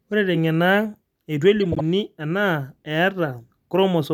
Ore teng'eno aang, eitu elimuni ena eeta Chromosome